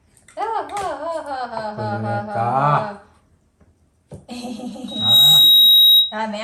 có à. rồi mẹ